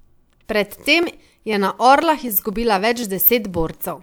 Pred tem je na Orlah izgubila več deset borcev.